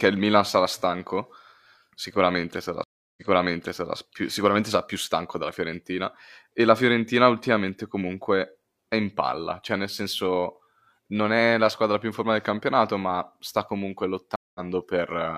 il Milan sarà stanco. Sicuramente sarà, più, sicuramente sarà più stanco della Fiorentina. E la Fiorentina ultimamente comunque è in palla, cioè nel senso non è la squadra più in forma del campionato, ma sta comunque lottando per, eh,